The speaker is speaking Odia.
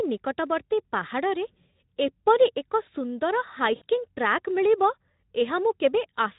ନିକଟବର୍ତ୍ତୀ ପାହାଡ଼ରେ ଏପରି ସୁନ୍ଦର ହାଇକିଂ ଟ୍ରାକ୍ ମିଳିବ, ଏହା ମୁଁ କେବେ